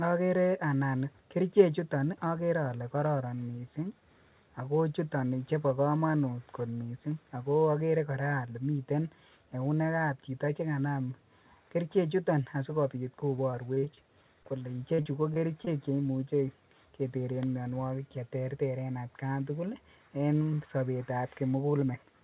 okere anan kerichechuton ii okere ole kororon missing' akochuton chebo komonut kot missing' o okere koraa ole miten eunekab chito nekanam kerichechuton asikobit koboruech kole ichechu kokerichek cheimuche keteren mionuokik cheterter en atkan tugul ii en sobetab kimugulmet.